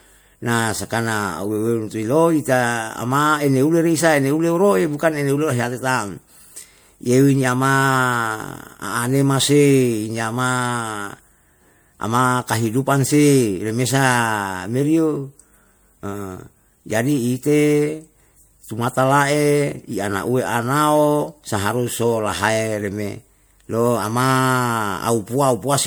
na sakana awe weru itiloi ta ama eneule risa uneule ro'e, bukan eneule eheyale tam, yeuni ama aane mase inyama ama kahidupan se, remesa meri yo. Jadi ite tumata la'e, i anauwe anao saharus so lahae re me yo ama aupuwa aupuwa se